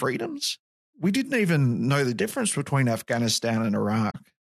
freedoms? We didn't even know the difference between Afghanistan and Iraq.